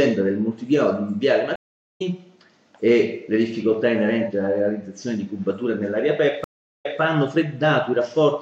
vicenda del multipiano di Viale Mazzini e le difficoltà inerenti alla realizzazione di cubature nell'area PEP hanno freddato i rapporti